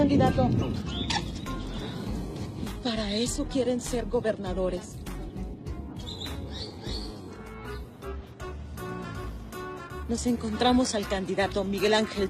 candidato. Para eso quieren ser gobernadores. Nos encontramos al candidato Miguel Ángel